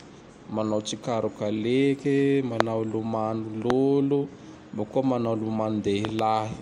Manao tsikarok'aliky, manao lomano lolo, boko manao lomanon-dehilahy.